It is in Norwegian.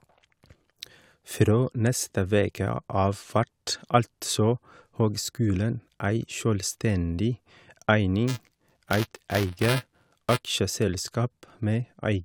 Frå neste veke av vert altså høgskulen ei sjølvstendig eining, eit eige aksjeselskap med